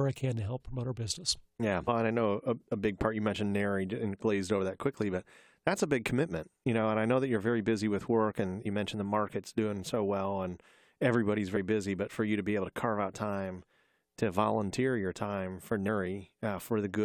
I can to help promote our business. Yeah, Well, and I know a, a big part you mentioned NARI and glazed over that quickly, but that's a big commitment, you know. And I know that you're very busy with work, and you mentioned the market's doing so well, and everybody's very busy. But for you to be able to carve out time to volunteer your time for NARI uh, for the good